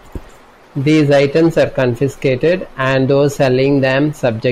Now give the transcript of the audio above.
These items are confiscated, and those selling them subject